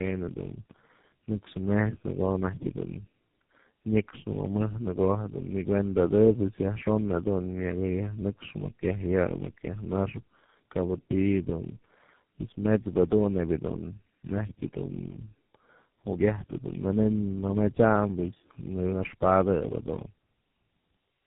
we'en du nëkxë me'ej t'snë në ko'o näjtyë jadun nyëknë mjumëtë, në ko'o jedun nëkuenda'adëp pues yajxon jedun nëkë yaj nëkxëp mjak yaj yo'oy, jak yaj naxëp, kap ti'i dun pues met'sëp jedun nebya dun najtyë mjukiajtë du nënëm ma met'sany pues naxpadëp jedun.